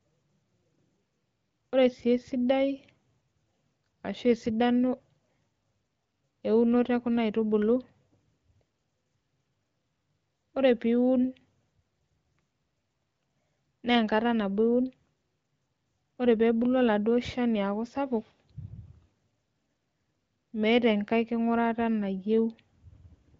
ore sii esidai ashu esidano eunoto ekuna aitubulu ore pee eiun naa enkata nabo iun ore pee ebulu oladuo shani aaku sapuk meeta enkae kung'urata nayieu